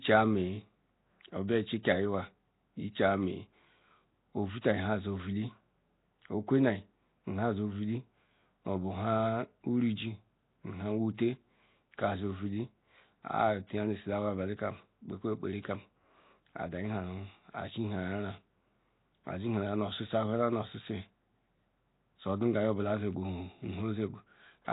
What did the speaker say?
ame obuya uche ka ayi wa echi ame ovile hu ze ovile okule hia ze ovile mobile hia aruju hu wute ka ze ovile, a tear nu esitary abaile Ram potke kepe key akeperti kam hue denwon a ziahayara nuosisi, ahuyala nu osisi su ga nycubufe segu her segu